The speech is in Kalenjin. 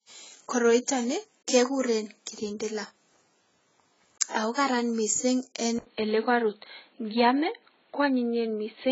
Koroitoni ke kuren kirindila aku kararan mising eng ole karut. Ngiame, ko anyinyen mising